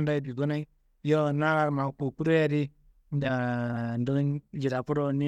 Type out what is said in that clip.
doye bikenoyi, yowo na laaro ma ku kudoya adi«hesitation» njidaku do niyi